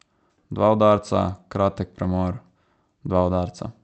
Dva udarca, kratek premor, dva udarca.